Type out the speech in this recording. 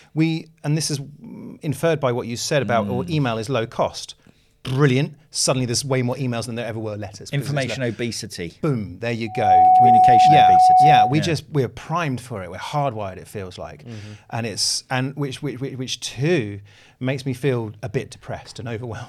we, and this is inferred by what you said about, mm. or email is low cost brilliant. Suddenly, there's way more emails than there ever were letters. Information obesity. Boom, there you go. Communication we, yeah, obesity. Yeah, we yeah. just we're primed for it. We're hardwired. It feels like, mm-hmm. and it's and which, which which too makes me feel a bit depressed and overwhelmed